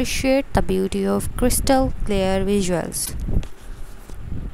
appreciate the beauty of crystal clear visuals.